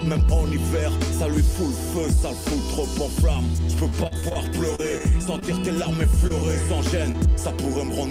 Même en hiver, ça lui fout le feu, ça le fout trop en flamme. Je peux pas te voir pleurer, sentir tes larmes effleurer. Sans gêne, ça pourrait me rendre